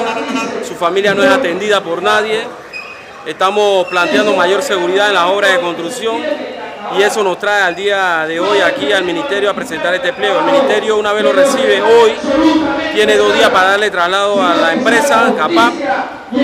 su familia no es atendida por nadie. Estamos planteando mayor seguridad en las obras de construcción y eso nos trae al día de hoy aquí al Ministerio a presentar este pliego. El Ministerio una vez lo recibe hoy, tiene dos días para darle traslado a la empresa, CAPAP.